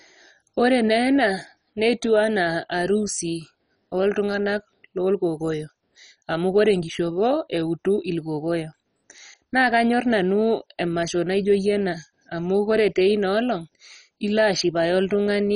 Ore naa ena, netiu anaa arusii oltung'anak loolkokoyo. Amu ore enkishopo neutu ilkokoyo. Naa kaanyor nanu emasho naijoiye ena, amu Kore teina olong', ila ashipayu oltung'ani